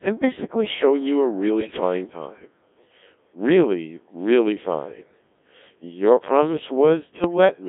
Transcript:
and basically showing you a really fine time. Really, really fine. Your promise was to let